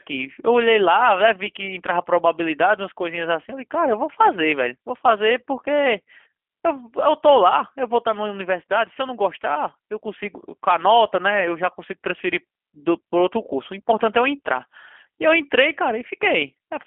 aqui. Eu olhei lá, né, vi que entrava probabilidade, umas coisinhas assim. Eu disse, cara, eu vou fazer, velho. Vou fazer porque eu, eu tô lá, eu vou estar numa universidade. Se eu não gostar, eu consigo, com a nota, né, eu já consigo transferir do, pro outro curso. O importante é eu entrar. E eu entrei, cara, e fiquei. É,